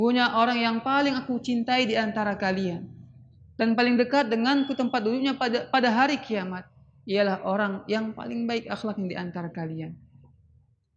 Sungguhnya orang yang paling aku cintai di antara kalian dan paling dekat denganku tempat duduknya pada pada hari kiamat ialah orang yang paling baik akhlaknya di antara kalian.